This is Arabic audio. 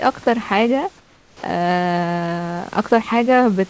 اكتر حاجه آه اكتر حاجه